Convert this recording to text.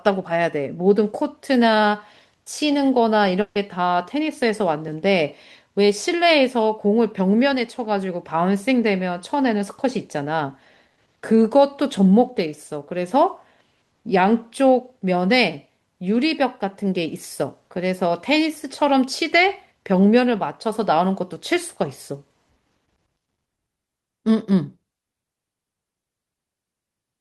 왔다고 봐야 돼. 모든 코트나 치는 거나 이런 게 다 테니스에서 왔는데 왜 실내에서 공을 벽면에 쳐가지고 바운싱 되면 쳐내는 스컷이 있잖아. 그것도 접목돼 있어. 그래서 양쪽 면에 유리벽 같은 게 있어. 그래서 테니스처럼 치되 벽면을 맞춰서 나오는 것도 칠 수가 있어. 응응.